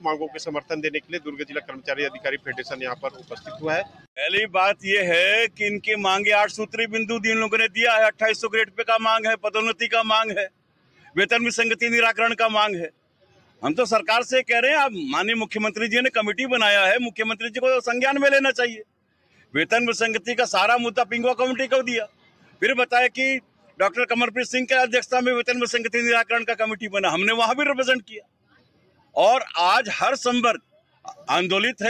मांगों के समर्थन देने के लिए दुर्ग जिला कर्मचारी अधिकारी फेडरेशन यहाँ पर उपस्थित हुआ है पहली बात यह है कि इनके मांगे आठ सूत्री बिंदु इन लोगों ने दिया है अट्ठाईस सौ ग्रेड पे का मांग है पदोन्नति का मांग है वेतन विसंगति निराकरण का मांग है हम तो सरकार से कह रहे हैं आप माननीय मुख्यमंत्री जी ने कमेटी बनाया है मुख्यमंत्री जी को तो संज्ञान में लेना चाहिए वेतन विसंगति का सारा मुद्दा पिंगवा कमेटी को दिया फिर बताया कि डॉक्टर कमरप्रीत सिंह के अध्यक्षता में वेतन विसंगति निराकरण का कमेटी बना हमने वहाँ भी रिप्रेजेंट किया और आज हर संवर्ग आंदोलित है